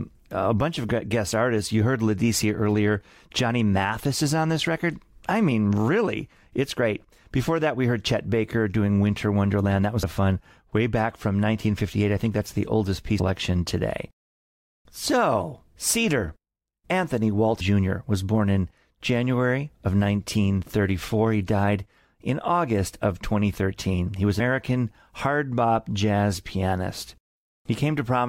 um, a bunch of guest artists. You heard Ledisi earlier. Johnny Mathis is on this record. I mean, really, it's great. Before that, we heard Chet Baker doing Winter Wonderland. That was of fun way back from 1958. I think that's the oldest piece collection today. So, Cedar. Anthony Walton Jr. was born in January of 1934. He died in August of 2013. He was American hard bop jazz pianist. He came to prominence